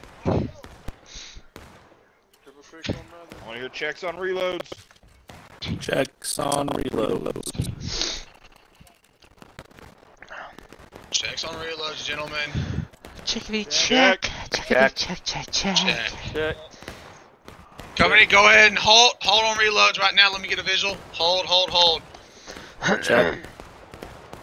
Your checks on reloads. Checks on reloads. Checks on reloads, gentlemen. Checkity check. Check. Checkity check. Check. Check. Check. check. Company, go ahead and halt. Hold on reloads right now. Let me get a visual. Hold, hold, hold. Check.